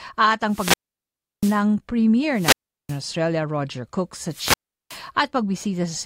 at ang ng Premier Australia Roger Cook sa at pagbisita sa